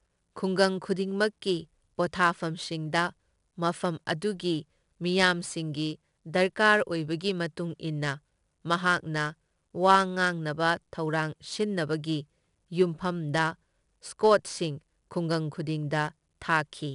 ꯈꯨꯡꯒꯪ ꯈꯨꯗꯤꯡꯃꯛꯀꯤ ꯄꯣꯊꯥꯐꯝꯁꯤꯡꯗ ꯃꯐꯝ ꯑꯗꯨꯒꯤ ꯃꯤꯌꯥꯝꯁꯤꯡꯒꯤ ꯗꯔꯀꯥꯔ ꯑꯣꯏꯕꯒꯤ ꯃꯇꯨꯡ ꯏꯟꯅ ꯃꯍꯥꯛꯅ ꯋꯥ ꯉꯥꯡꯅꯕ ꯊꯧꯔꯥꯡ ꯁꯤꯟꯅꯕꯒꯤ ꯌꯨꯝꯐꯝꯗ ꯁ꯭ꯀꯣꯎꯠꯁꯤꯡ ꯈꯨꯡꯒꯪ ꯈꯨꯗꯤꯡꯗ ꯊꯥꯈꯤ꯫